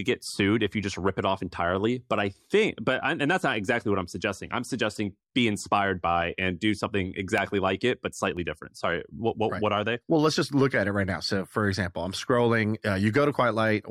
get sued if you just rip it off entirely. But I think, but I, and that's not exactly what I'm suggesting. I'm suggesting be inspired by and do something exactly like it, but slightly different. Sorry, what what, right. what are they? Well, let's just look at it right now. So for example, I'm scrolling. Uh, you go to Quiet Light